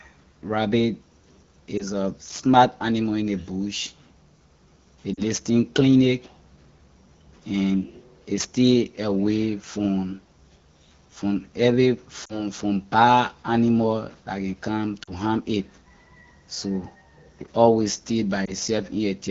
rabbit is a smart animal in the bush it listen cleanly and a stay away from any from from bad animak la can come to harm it so it always stay by itself in a